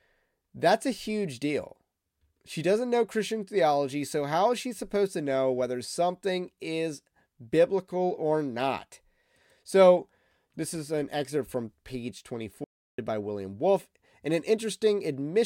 that's a huge deal. She doesn't know Christian theology, so how is she supposed to know whether something is biblical or not? So, this is an excerpt from page 24, by William Wolfe. In an interesting admission